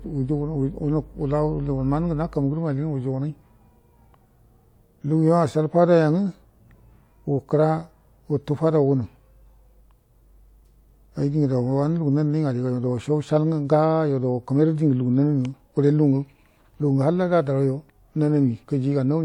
nga wulan lugua nakamu ngərəmman nga wujugunai lugayo ashal fadauya nga wukəra-wutu fadan wunə ai dingə dai ngə wanə lugu nannai nga aligan yo muga dausho wushal nga ngoyo do wukəmairə dingə dauinamima lungə halla dadəranyo nam kəjiga nawuni